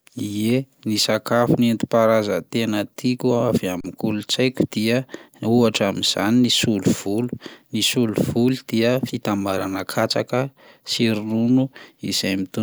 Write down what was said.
Ie, ny sakafo nentim-paharaza tena tiako avy amin'ny kolontsaiko dia ohatra amin'izany ny solovolo, ny solovolo dia fitambarana katsaka sy ronono izay mitondra